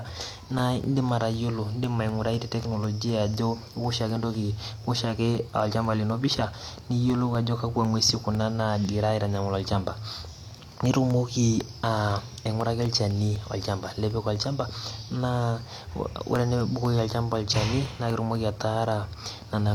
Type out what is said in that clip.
indiip atodua ajo iwosh ale olchamba lino empisha nitumoki atodua ajo kakwa ngu'esin kuna naagira aiyial olchamba naa ore tenibukoki olchamba